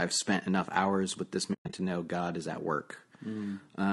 I've spent enough hours with this man to know God is at work. Mm.